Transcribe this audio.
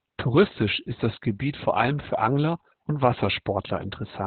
Touristisch ist das Gebiet vor allem für Angler und Wassersportler interessant.